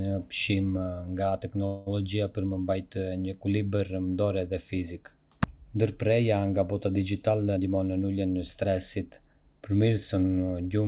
një pushim nga teknologjia për me mbajtë një ekuilibër mendore edhe fizik. Ndërprerja nga bota digjitale ndihmon në uljen e stresit, përmirëson